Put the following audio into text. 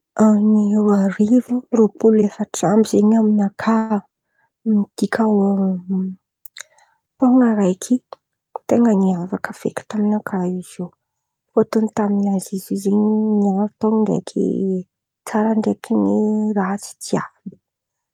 Ny roa arivo rôpolo efatr'amby zen̈y amy nakà midika ho taon̈o araiky ten̈a niavaka feky taminakà izy io fôtiny tamin'azy izy io zen̈y niaro tao ndraiky ny tsara ndraiky ratsy jiàby,